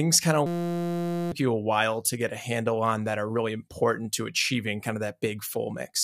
things kind of took you a while to get a handle on that are really important to achieving kind of that big full mix?